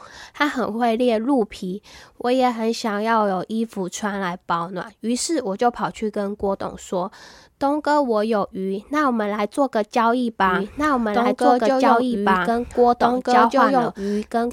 他很会猎鹿皮，我也很想要有衣服穿来保暖，于是我就跑去跟郭董说：“东哥，我有鱼，那我们来做个交易吧。”东哥就用鱼跟郭董交换了